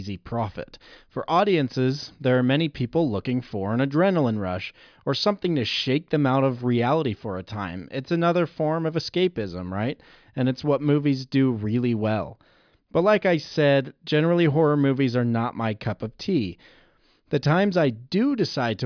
easy profit. For audiences, there are many people looking for an adrenaline rush or something to shake them out of reality for a time. It's another form of escapism, right? And it's what movies do really well. But like I said, generally horror movies are not my cup of tea. The times I do decide to